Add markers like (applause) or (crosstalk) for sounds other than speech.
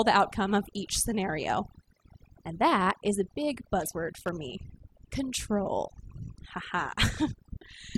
the outcome of each scenario. And that is a big buzzword for me control. Haha. (laughs)